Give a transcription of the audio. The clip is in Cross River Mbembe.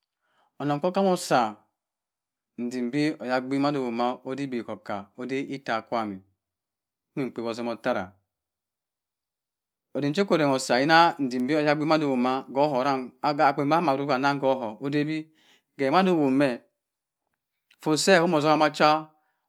. Onung kwu hamo osa ndim bo oyagbin mah no owemeh odibi oka ode. Ita kwam-eh mmkpe otom otarah onung kwu homo ofer o osa inah ndinbi oyagbing mah nowo mah gho hurang aga akpen mah mah aruk koho odebi keh manowomme foseh himo otagha cha